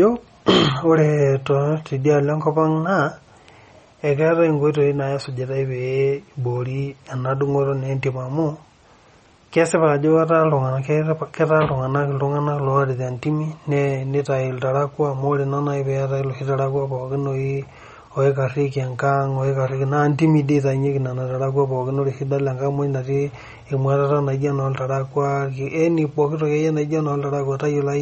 ore tidialo enkop Ang eketae enkoitoi nasujitai pee eborie naa ena dungoto entim amu kesipa Ajo etaa iltung'ana loorita entimi nitau iltarakua amu ore taa naaji pee etae eloshi tarakua oikariekie engang naa ntimi oshi eitawunyieki nena tarakwa neeku tenidol engag natii emwatata naijio enoo iltarakwa yaani pooki toki akeyie naijio enoo iltarakua tayiolo